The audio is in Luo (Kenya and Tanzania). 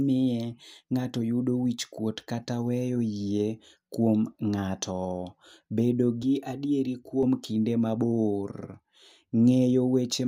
miye ng'ato yudo wichkuot kata we wiye kuom ng'ato. Bedo gi adieri kuom kinde mabor. Ng'eyo weche